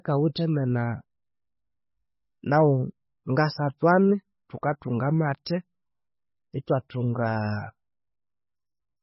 awithe amena nawu ngasathu ani, thukathunga maate, ithwathunga